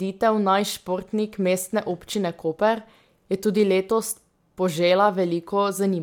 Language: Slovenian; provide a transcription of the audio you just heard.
prireditev Naj športnik Mestne občine Koper je tudi letos požela veliko